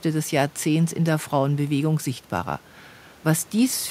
des Jahrzehnts in der Frauenbewegung sichtbarer. Was dies für